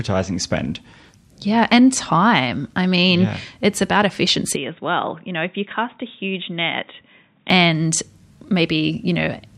advertising spend. Yeah, and time. I mean, yeah. it's about efficiency as well. You know, if you cast a huge net and maybe you know